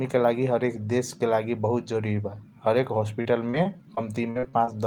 के लागि हरक देश के लगी बहुत जरूरी बा । हरेक अस्पताल कांति मे पाच